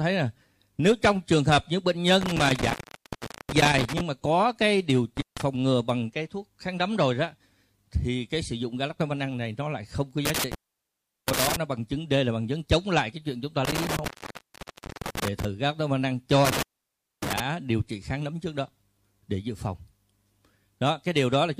thấy là nếu trong trường hợp những bệnh nhân nhưng mà có cái điều trị phòng ngừa bằng cái thuốc kháng đấm rồi đó thì cái sử dụng galactomannan này nó lại không có giá nó bằng chứng D là bằng chứng chống lại cái chuyện chúng ta thử galactomannan cho đã điều trị kháng đấm trước đó để dự phòng đó cái điều đó là